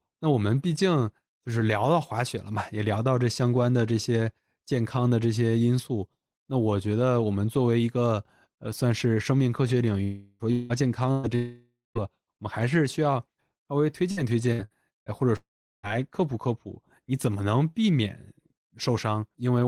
那我们毕竟就是聊到滑雪了嘛，也聊到这相关的这些健康的这些因素。那我觉得我们作为一个呃，算是生命科学领域说健康的这客，我们还是需要稍微推荐推荐，呃，或者来科普科普。你怎么能避免受伤？因为